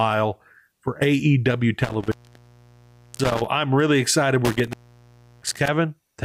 while for AEW I'm really excited. Kevin,